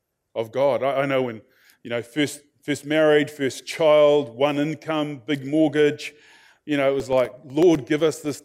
of God. I, I know when, you know, first, first married, first child, one income, big mortgage, you know, it was like, Lord, give us this